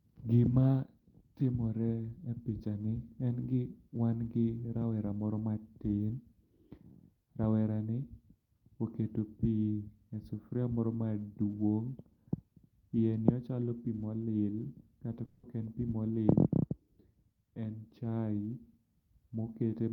Gima timore e pichani, en gi wan gi rawera moro matin. Rawerani oketo pi e sufuria moro maduong', iyeni ochalo pi moli kata ok en pi moli, en chai mokete